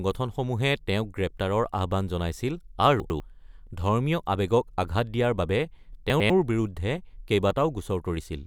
সংগঠনসমূহে তেওঁক গ্ৰেপ্তাৰৰ আহ্বান জনাইছিল আৰু ধৰ্মীয় আৱেগক আঘাত দিয়াৰ বাবে তেওঁৰ বিৰুদ্ধে কেইবাটাও গোচৰ তৰিছিল।